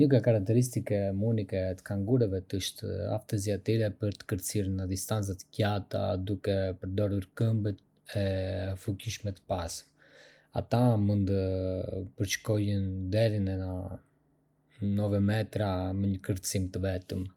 Një nga karateristike më unike të kangurëve është aftësia e tyre për të kërcyer në distanca të gjata duke përdorur këmbët e fuqishme të pasme. Ata mund të përshkojnë deri në 9 metra me një kërcim të vetëm.